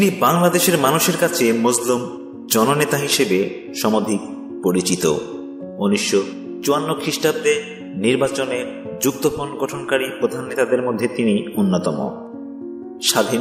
বাংলাদেশের মানুষের কাছে মুসলিম জননেতা হিসেবে সমধিক পরিচিত উনিশশো চুয়ান্ন খ্রিস্টাব্দে নির্বাচনে যুক্তফন গঠনকারী প্রধান নেতাদের মধ্যে তিনি অন্যতম স্বাধীন